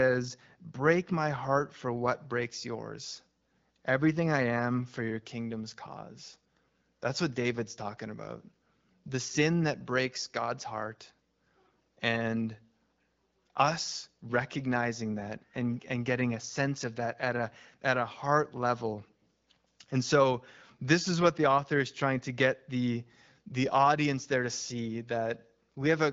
says, "Break my heart for what breaks yours, everything I am for your kingdom's cause." That's what David's talking about. The sin that breaks God's heart and us recognizing that and, and getting a sense of that at a, at a heart level. And so, this is what the author is trying to get the, the audience there to see that we have a,